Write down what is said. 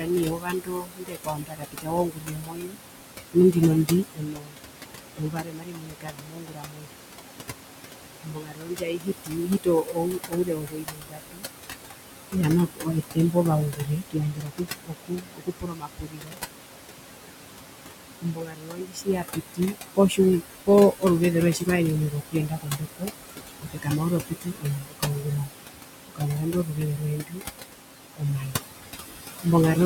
nai eyuva ndo inde kwao ndakapita waungurire moye nu ndino ndi unoo eyuva rwee marimunikavi mounguramoye, ombongarero ndji aihiti, ihita ou oure wozoiri ndatu okutja noho ete mbo vaungure tuyandjerwa oku okupura omapuriro, ombongarero ndji tjiyapiti poo tjiuno poo ruveze roye tjirwaenene rokuyenda kombepo usekama uriri opiti usekama uriri okaungura okaunguraindo ruveze rwee ndwi omana, ombongarero